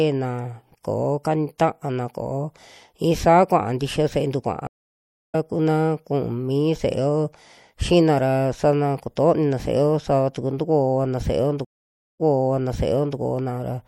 nteena koo kani ta'ana koo i'i saa kua ntixa se'entu kuana, kuna kuu mii se'eo xina ra sana kutonina se'eo, sava tuku tukoona se'eo tukona ra